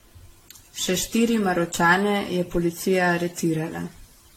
Še štiri Maročane je policija aretirala.